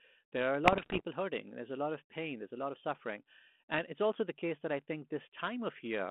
there are a lot of people hurting. There's a lot of pain. There's a lot of suffering. And it's also the case that I think this time of year